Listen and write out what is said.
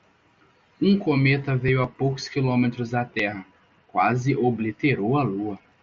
Um cometa veio a poucos quilômetros da Terra, quase obliterou a lua.